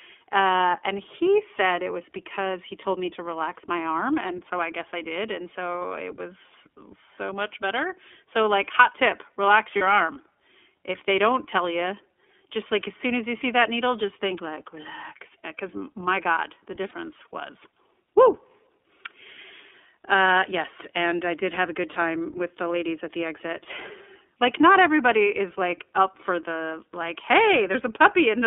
Uh, and he said it was because he told me to relax my arm. And so I guess I did. And so it was so much better. So, like, hot tip relax your arm. If they don't tell you, just like as soon as you see that needle, just think, like, relax. Because uh, my God, the difference was woo. Uh, yes. And I did have a good time with the ladies at the exit like not everybody is like up for the like hey there's a puppy in the